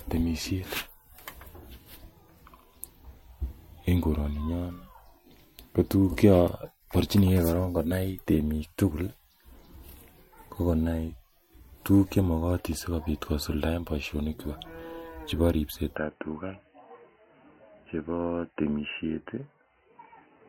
temisiet en koroninyon ko tuguk cheobirchinigee korong konai temiik tugul ko konai tuguk chemokotin sikobit kosuldaen boisionik kyik chebo ripset ab tuga chebo temisiet ih